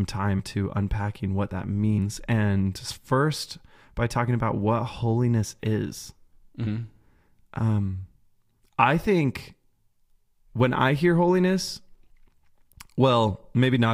time to unpacking what that means. And first, by talking about what holiness is. Mm-hmm. Um, I think when I hear holiness, well, maybe not